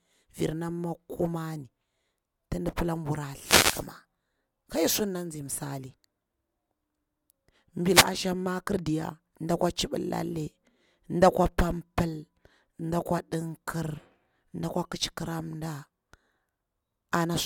vir na makaumani ti ndi pia bura thlirkima ha kai sun na tsi msali, bil asham makir diya ɗakwa chrib lalle, ndakwa pa pil, nɗa kwa ɗimkir, ndakwa kitchi kramda, ana